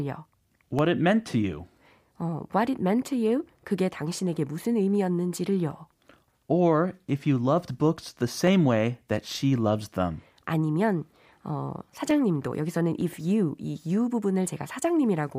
What it meant to you. 어, what it meant to you. 그게 당신에게 무슨 의미였는지를요. Or if you loved books the same way that she loves them. 아니면 어, 사장님도 여기서는 if you 이 you 부분을 제가 사장님이라고